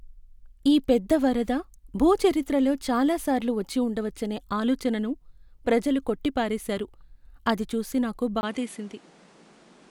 ఈ పెద్ద వరద భూ చరిత్రలో చాలాసార్లు వచ్చి ఉండవచ్చనే ఆలోచనను ప్రజలు కొట్టిపారేశారు. అది చూసి నాకు బాధేసింది.